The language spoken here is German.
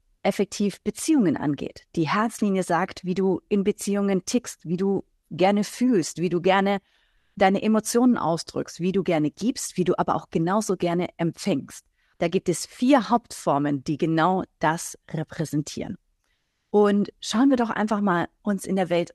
effektiv Beziehungen angeht. Die Herzlinie sagt, wie du in Beziehungen tickst, wie du gerne fühlst, wie du gerne deine Emotionen ausdrückst, wie du gerne gibst, wie du aber auch genauso gerne empfängst. Da gibt es vier Hauptformen, die genau das repräsentieren. Und schauen wir doch einfach mal uns in der Welt